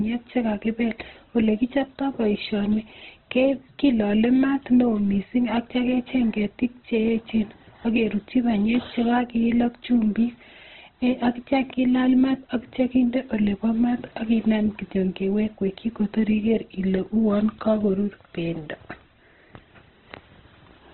banyek che kakibel, ole kichpto boisioni killole maat neo mising ak kityo kecheng ketik ch eechen ak kerutyi banyek che kakiil ak chumbik. Ak kityo kilal maat ak kityo kinde olebo maat, ak kinem kityo kewekwekyi kotor iger ile uwon kagorur bendo.